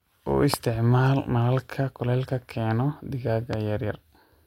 U isticmaal nalalka kulaylka keeno digaaga yaryar.